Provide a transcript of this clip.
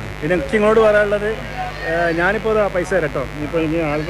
പിന്നെ എനിക്ക് ഇങ്ങോട്ട് പറയാനുള്ളത് ഞാനിപ്പോൾ പൈസ തരാം കേട്ടോ ഇപ്പോൾ ഇനി ആളുകൾ